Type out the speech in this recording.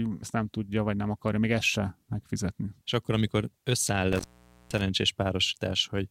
ezt nem tudja, vagy nem akarja még ezt se megfizetni. És akkor, amikor összeáll szerencsés párosítás, hogy